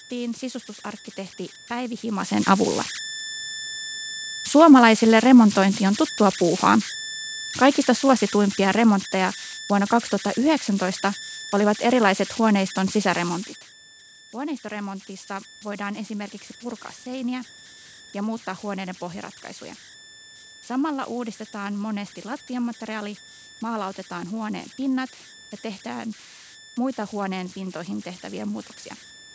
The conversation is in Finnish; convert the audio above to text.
remonttiin sisustusarkkitehti Päivi Himasen avulla. Suomalaisille remontointi on tuttua puuhaa. Kaikista suosituimpia remontteja vuonna 2019 olivat erilaiset huoneiston sisäremontit. Huoneistoremontissa voidaan esimerkiksi purkaa seiniä ja muuttaa huoneiden pohjaratkaisuja. Samalla uudistetaan monesti lattiamateriaali, maalautetaan huoneen pinnat ja tehdään muita huoneen pintoihin tehtäviä muutoksia.